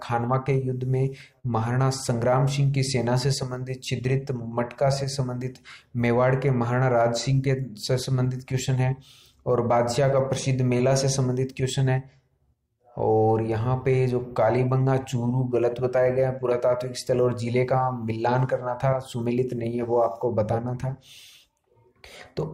खानवा के युद्ध में महाराणा संग्राम सिंह की सेना से संबंधित छिद्रित मटका से संबंधित मेवाड़ के महाराणा राज सिंह के से संबंधित क्वेश्चन है और बादशाह का प्रसिद्ध मेला से संबंधित क्वेश्चन है और यहाँ पे जो कालीबंगा चूरू गलत बताया गया पुरातात्विक स्थल और जिले का मिलान करना था सुमिलित नहीं है वो आपको बताना था तो